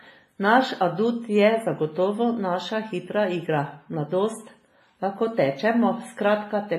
Naš adut je zagotovo naša hitra igra, mladost, lahko tečemo, skratka